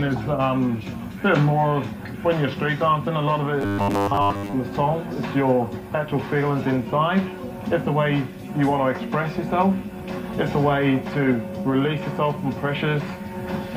is um, a bit more, when you're street dancing, a lot of it is from the heart, from the soul. It's your actual feelings inside. It's the way you want to express yourself. It's a way to release yourself from pressures,